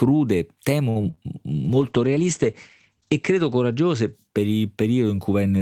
crude, temo molto realiste e credo coraggiose per il periodo in cui vennero